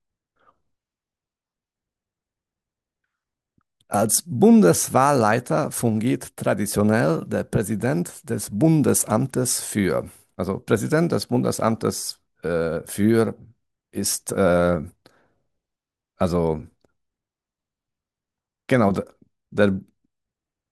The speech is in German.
Als Bundeswahlleiter fungiert traditionell der Präsident des Bundesamtes für. Also Präsident des Bundesamtes äh, für ist äh, Also, genau, da- der,